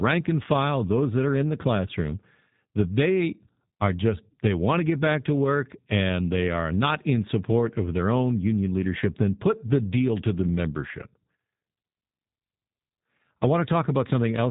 rank and file, those that are in the classroom, that they are just, they want to get back to work and they are not in support of their own union leadership, then put the deal to the membership. I want to talk about something else